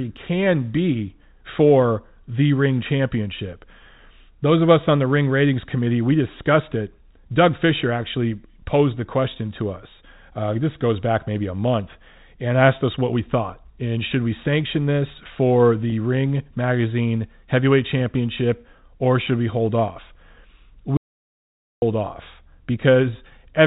can be for the ring championship those of us on the ring ratings committee, we discussed it. Doug Fischer actually posed the question to us. Uh, this goes back maybe a month and asked us what we thought. And should we sanction this for the Ring Magazine Heavyweight Championship or should we hold off? We hold off because